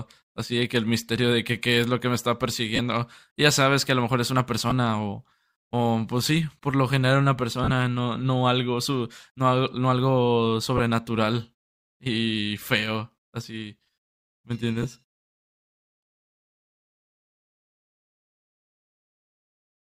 así de que el misterio de que qué es lo que me está persiguiendo. Ya sabes que a lo mejor es una persona o, o pues sí, por lo general una persona, no, no algo su, no, al- no algo sobrenatural y feo, así, ¿me entiendes?